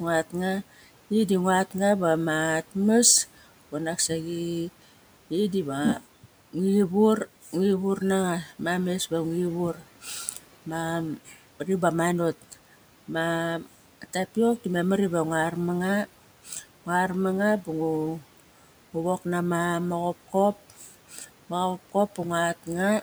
nguat nga. Idi nguat nga va mat mas banak saqi i diva ngi vur. Ngi vur nama mes va ngu ivur. Ma qari ba ma not, ma tapiok ba memar iva nguar manga. Nguar manga ba ngu wok nama qopqop, ma qopqop da nguat nga